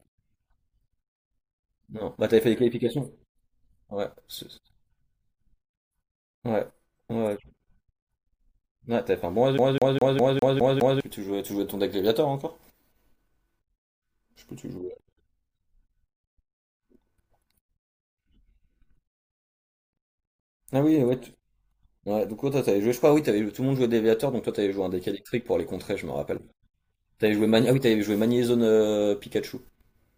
Non, bah t'avais fait des qualifications. Ouais, c'est- ouais, ouais, ouais, Ouais, t'avais fait un bon résultat, plus, tu jouais, tu jouais ton deck Léviator encore? Je sais plus, tu jouais. Ah oui, ouais, Ouais, donc ouais, toi, t'avais joué, je crois, oui, t'avais joué- tout le monde jouait Déviateur, donc toi, t'avais joué un deck électrique pour les contrer, je me rappelle. T'avais joué Mani... Ah oui, t'avais joué Magnézone euh, Pikachu.